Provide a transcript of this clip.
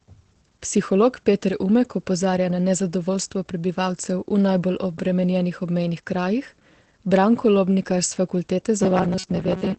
Psiholog Peter Umek opozarja na nezadovoljstvo prebivalcev v najbolj obremenjenih obmejnih krajih, Branko Lobnikar s fakultete za varnostne vede